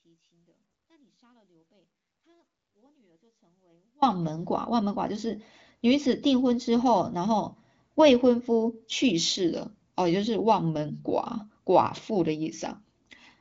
提望门寡。望门寡就是女子订婚之后，然后未婚夫去世了，哦，也就是望门寡寡妇的意思啊。